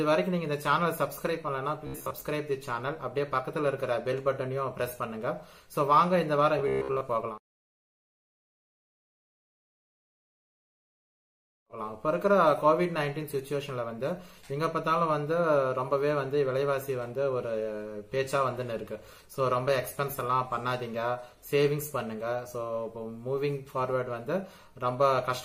வரைக்கும் நீங்கள் இந்த சேனல் சப்ஸ்கிரைப் பண்ணலாம் ப்ளீஸ் சப்ஸ்கிரைப் தி சேனல் அப்படியே பக்கத்தில் இருக்கிற பெல் பட்டனையும் ப்ரெஸ் பண்ணுங்க ஸோ வாங்க இந்த வாரம் வீடியோக்குள்ளே போகலாம் போகலாம் இப்போ இருக்கிற கோவிட் நைன்டீன் சுச்சுவேஷனில் வந்து எங்கே பார்த்தாலும் வந்து ரொம்பவே வந்து விலைவாசி வந்து ஒரு பேச்சாக வந்துன்னு இருக்கு ஸோ ரொம்ப எக்ஸ்பென்ஸ் எல்லாம் பண்ணாதீங்க சேவிங்ஸ் பண்ணுங்க ஸோ இப்போ மூவிங் ஃபார்வேர்டு வந்து ரொம்ப